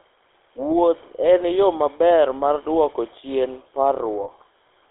Wuoth en yo maber mar duoko chien parruok.